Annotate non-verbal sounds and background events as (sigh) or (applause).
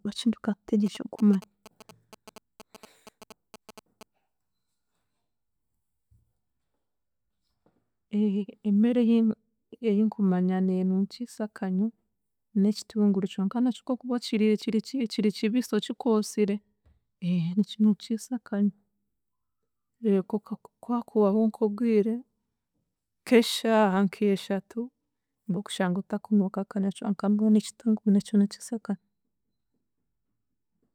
Ekindi kahatiine ekinkumanya, (hesitation) emere ei- einkumanya ninuukiisa akanywa n'ekitunguru kyonka konka nakyo kokuba okiriire kiri ki- kiri kibisi okikoosire, nikinuukiisa akanywa (hesitation) konka kuhakuhwaho nk'obwire nk'eshaaha nk'ishatu nk'okushanga otakunuuka akanywa kyonka mbwenu ekitunguru nikinuukiisa akanywa.